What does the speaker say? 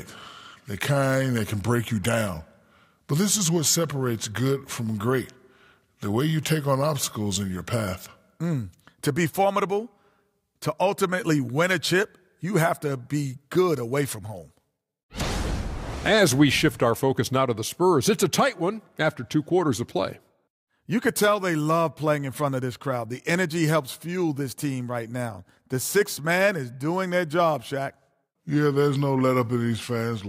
the kind that can break you down. But this is what separates good from great the way you take on obstacles in your path. Mm. To be formidable, to ultimately win a chip, you have to be good away from home. As we shift our focus now to the Spurs, it's a tight one after two quarters of play. You could tell they love playing in front of this crowd. The energy helps fuel this team right now. The sixth man is doing their job, Shaq. Yeah, there's no let up in these fans,